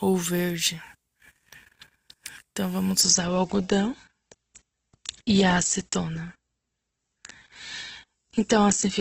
ou verde. Então vamos usar o algodão e a acetona. Então assim